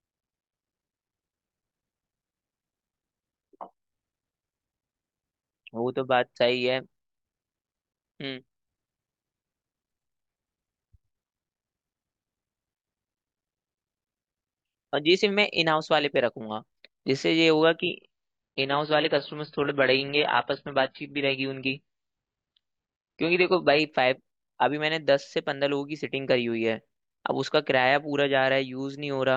वो तो बात सही है हम्म और जैसे मैं इन हाउस वाले पे रखूंगा जिससे ये होगा कि इन हाउस वाले कस्टमर्स थोड़े बढ़ेंगे आपस में बातचीत भी रहेगी उनकी क्योंकि देखो भाई फाइव अभी मैंने दस से पंद्रह लोगों की सिटिंग करी हुई है अब उसका किराया पूरा जा रहा है यूज नहीं हो रहा